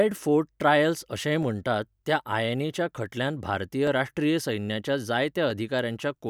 fort trials अशेंय म्हण्टात त्या आयएनएच्या खटल्यांत भारतीय राश्ट्रीय सैन्याच्या जायत्या अधिकाऱ्यांच्या